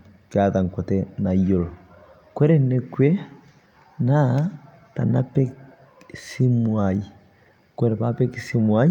keata nkutii nayoloo Kore nekwee naa tanapik simuu aai Kore paapik simu aai,